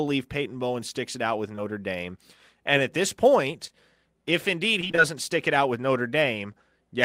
believe Peyton Bowen sticks it out with Notre Dame. And at this point, if indeed he doesn't stick it out with Notre Dame, you